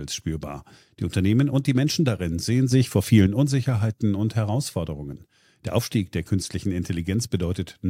spürbar. Die Unternehmen und die Menschen darin sehen sich vor vielen Unsicherheiten und Herausforderungen. Der Aufstieg der künstlichen Intelligenz bedeutet